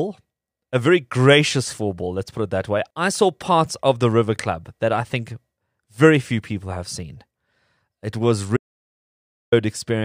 a very gracious four ball, let's put it that way. I saw parts of the River Club that I think very few people have seen. It was really road experience